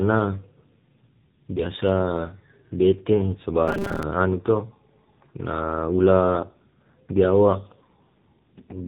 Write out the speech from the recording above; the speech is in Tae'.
na biasa bete sab ana anu to naula biawak